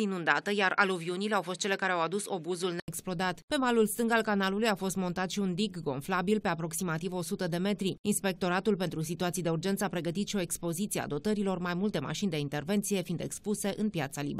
inundată, iar aluviunile au fost cele care au adus obuzul neexplodat. Pe malul stâng al canalului a fost montat și un dig gonflabil pe aproximativ 100 100 de metri. Inspectoratul pentru situații de urgență a pregătit și o expoziție a dotărilor mai multe mașini de intervenție fiind expuse în Piața